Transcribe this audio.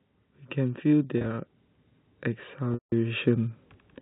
we can feel their exhilaration